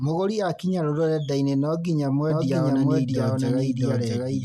Mũgũri aakinya rũrenda-inĩ nonginya mwendia onanie indo njega iria arendia